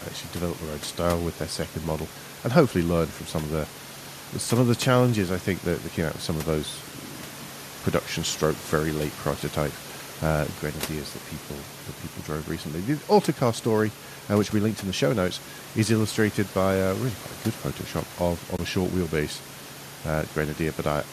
actually develop their own style with their second model, and hopefully learn from some of the some of the challenges. I think that, that came out with some of those uh, production stroke very late prototype uh, grenadiers that people that people drove recently. The autocar story, uh, which we linked in the show notes, is illustrated by a really quite good Photoshop of of a short wheelbase uh, grenadier. But I,